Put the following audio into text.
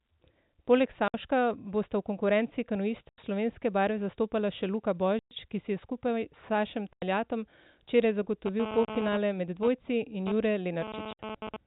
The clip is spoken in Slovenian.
Poleg Savška bosta v konkurenci kanuistov slovenske barve zastopala še Luka Božič, ki si je skupaj s Sašem Taljatom včeraj zagotovil polfinale med dvojci, in Jure Lenarčič.